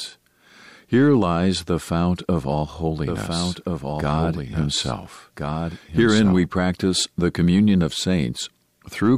Here lies the fount of all holiness, God Himself. Herein we practice the communion of saints through